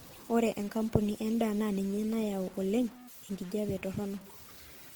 ore enkampuni endaa naa ninye nayau oleng enkijape toronok